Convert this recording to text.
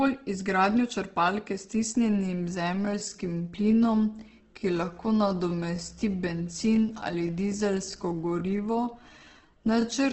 izgradnjo črpalke s stisnjenim zemeljskim plinom, ki lahko nadomesti bencin ali dizelsko gorivo,